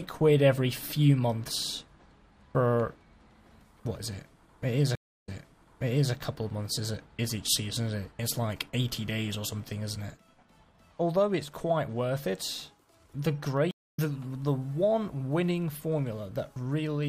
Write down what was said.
quid every few months for, what is it? It is a couple of months, is it? Is each season, is it? It's like 80 days or something, isn't it? Although it's quite worth it, the great, the, the one winning formula that really